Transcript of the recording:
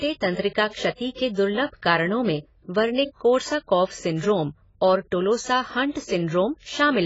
तंत्रिका क्षति के दुर्लभ कारणों में वर्निक कोर्साकॉफ़ सिंड्रोम और टोलोसा हंट सिंड्रोम शामिल